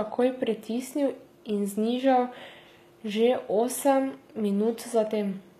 takoj pritisnil in znižal že osem minut zatem.